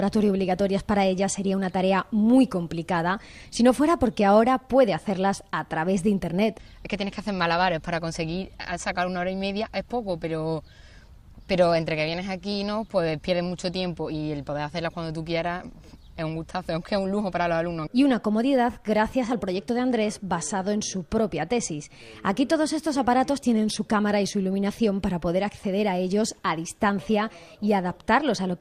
laboratorio obligatorias para ella sería una tarea muy complicada si no fuera porque ahora puede hacerlas a través de Internet. Es que tienes que hacer malabares para conseguir sacar una hora y media, es poco, pero pero entre que vienes aquí no, pues pierdes mucho tiempo y el poder hacerlas cuando tú quieras es un gustazo, que es un lujo para los alumnos. Y una comodidad gracias al proyecto de Andrés basado en su propia tesis. Aquí todos estos aparatos tienen su cámara y su iluminación para poder acceder a ellos a distancia y adaptarlos a lo